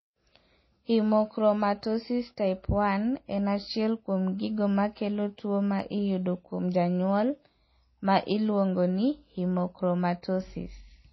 Hemochromatosis type 1 en achiel kuom gigo makelo tuo ma iyudo kuom janyuol ma iluong'o ni hemochromatosis.